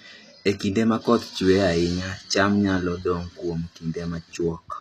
E kinde ma koth chue ahinya, cham nyalo dong' kuom kinde machuok